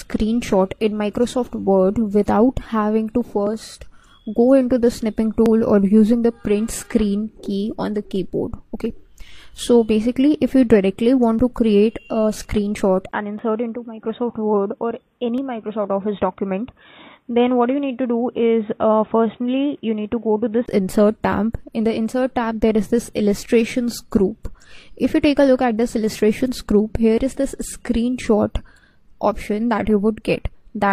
screenshot in Microsoft Word without having to first go into the snipping tool or using the print screen key on the keyboard okay so basically if you directly want to create a screenshot and insert into microsoft word or any microsoft office document then what you need to do is uh, firstly you need to go to this insert tab in the insert tab there is this illustrations group if you take a look at this illustrations group here is this screenshot option that you would get that